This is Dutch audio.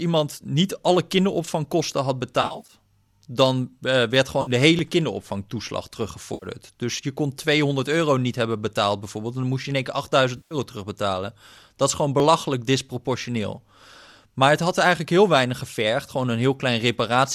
iemand niet alle kinderopvangkosten had betaald, dan eh, werd gewoon de hele kinderopvangtoeslag teruggevorderd. Dus je kon 200 euro niet hebben betaald bijvoorbeeld, dan moest je in één keer 8000 euro terugbetalen. Dat is gewoon belachelijk disproportioneel. Maar het had eigenlijk heel weinig gevergd, gewoon een heel klein